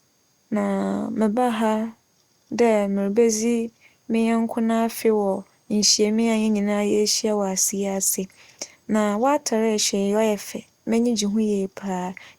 na mebaa ha dɛ merebedzi me nyɛnko n'afe wͻ nhyiamu a hɛn nyinara yehyia wͻ ase yi ase. Na w'atar a ehyɛ yi ͻyɛ fɛw na m'enyi gye ho yie paa.